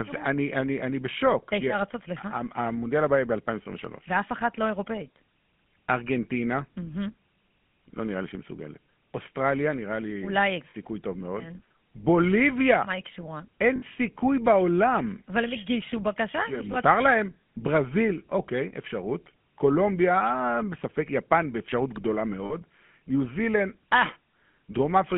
אז אני בשוק. תשע ארצות, סליחה. המונדיאל הבא יהיה ב-2023. ואף אחת לא אירופאית. ארגנטינה. לא נראה לי שהיא מסוגלת. אוסטרליה, נראה לי אולי... סיכוי טוב מאוד. כן. בוליביה! מה היא קשורה? אין סיכוי בעולם. אבל הם הגישו ש... בקשה? כן, מותר ש... להם. ברזיל, אוקיי, אפשרות. קולומביה, בספק, יפן באפשרות גדולה מאוד. ניו זילנד, אה! דרום אפריקה